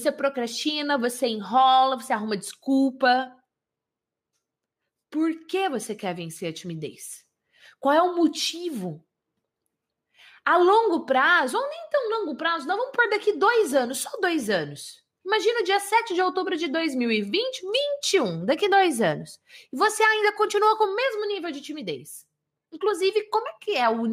procrastina, você enrola, você arruma desculpa. Por que você quer vencer a timidez? Qual é o motivo? A longo prazo, ou nem tão longo prazo, não vamos por daqui dois anos, só dois anos. Imagina o dia 7 de outubro de 2020, 21, daqui dois anos. E você ainda continua com o mesmo nível de timidez. Inclusive, como é que é o